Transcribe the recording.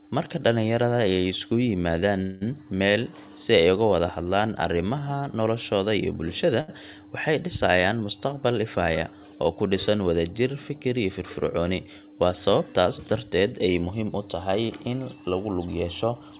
Marka dhalinyarada ay isugu yimaadaan meel si ay oga wada hadlaan arrimaha noloshooda iyo bulshada, waxay dhisayaan mustaqbal ifaya, oo ku dhisan wadajir, fikir, iyo firfircooni. Waa sababtaas darteed ay muhiim u tahay in lagu lug yeesho